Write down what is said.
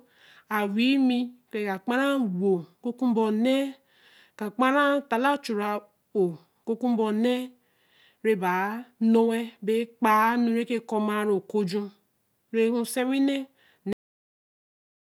awii mi kɔ mɛ ka kpãraa ewo oku okumba onnɛ. ka kpãraa ewo oku okumba onnɛ. ka kpãraa taale achu-ra-o'ku kumba onne rɛ baa nɔɛ bee kpaa enu re ke kɔmaari okoju rɛ nsɛnwinɛ